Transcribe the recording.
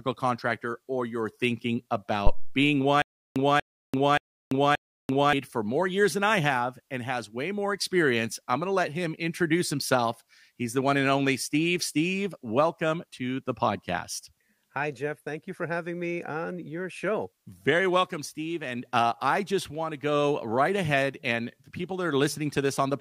contractor or you're thinking about being one. trade for more years than I have and has way more experience. I'm going to let him introduce himself. He's the one and only Steve. Steve, welcome to the podcast. Hi, Jeff. Thank you for having me on your show. Very welcome, Steve. And uh, I just want to go right ahead. And the people that are listening to this on the